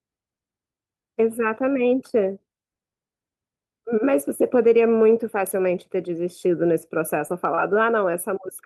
Exatamente. Mas você poderia muito facilmente ter desistido nesse processo, ou falado, ah, não, essa música